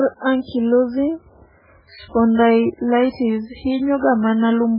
Ankylosing spondylitis hinyo ga mana lumbru